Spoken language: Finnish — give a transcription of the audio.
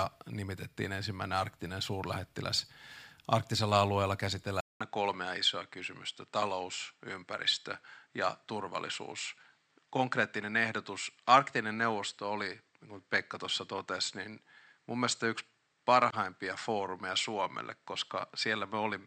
nimitettiin ensimmäinen arktinen suurlähettiläs. Arktisella alueella käsitellään aina kolmea isoa kysymystä, talous, ympäristö ja turvallisuus. Konkreettinen ehdotus, arktinen neuvosto oli, niin Pekka tuossa totesi, niin mun mielestä yksi parhaimpia foorumeja Suomelle, koska siellä me olimme